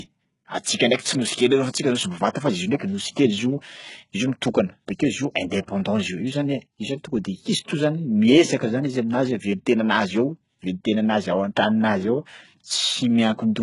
antsika indraiky tsy nosy kely leroa fa tsika nosy bevata fa zio ndraiky nosy kely zio, izy io mitokana bakeo izy io indépendant zio, io zany e io zany tonga de izy to zany mihezaka zany izy aminazy havelon-tenanazy ao, havelon-tenanazy ao an-tranonazy ao, tsy miakin-doha